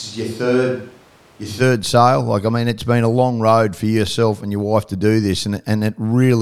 is your third? your third sale. Like, I mean, it's been a long road for yourself and your wife to do this, and, and it really